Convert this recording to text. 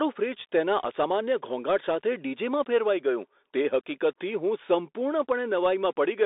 fridge તેના અસામાન્ય ઘોંઘાટ સાથે ડીજેમાં ફેરવાઈ ગયું, તે હકીકતથી હું સંપૂર્ણપણે નવાઈમાં પડી